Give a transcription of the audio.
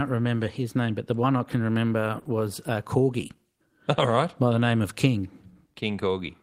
remember his name, but the one I can remember was a uh, corgi. All right. By the name of King. King Corgi.